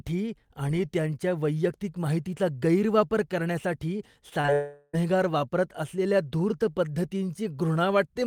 आणि त्यांच्या वैयक्तिक माहितीचा गैरवापर करण्यासाठी सायबर गुन्हेगार वापरत असलेल्या धूर्त पद्धतींची घृणा वाटते